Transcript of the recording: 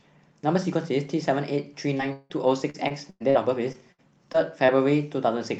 number sequence is T seven eight three nine two O six X and date of birth is third February two thosuand